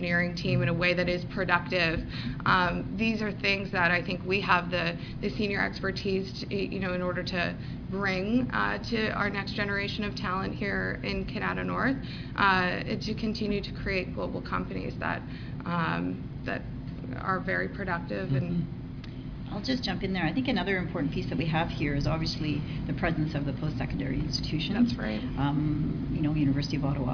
engineering team in a way that is productive, um, these are things that I think we have the the senior expertise to, you know in order to bring uh, to our next generation of talent here in Kanata North uh, to continue to create global companies that. Um, are very productive and mm-hmm. I'll just jump in there. I think another important piece that we have here is obviously the presence of the post-secondary institutions. That's right. Um, you know, University of Ottawa